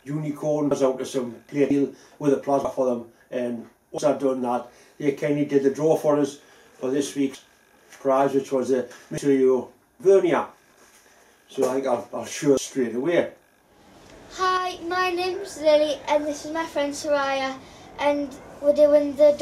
unicorn out of some plate steel with a plasma for them. And once i have done that, the Kenny did the draw for us for this week's prize, which was the uh, Mitutoyo Vernier. So I think I'll, I'll show straight away. Hi, my name's Lily and this is my friend Soraya and we're doing the